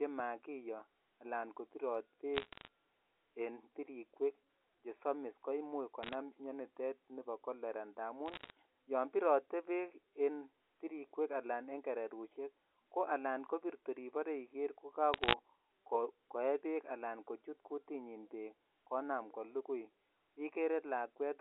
che makiyooala kobirot bek en tiritaa chesomis ko imuch konam Mionditet nebo kolera indamun yon birotee bek en tirikwek ala gererushek ko alan kobir tor ibor iger ko kakoye bek ala kochut kutinyen bek konam kolukui igere lakwet